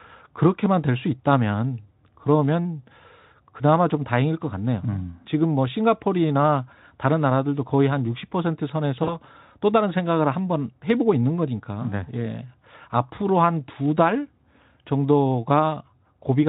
그렇게만 될 수 있다면 그러면 그나마 좀 다행일 것 같네요. 음. 지금 뭐 싱가포르나 다른 나라들도 거의 한 60% 선에서 또 다른 생각을 한번 해보고 있는 거니까. 네. 예. 앞으로 한 두 달 정도가 고비가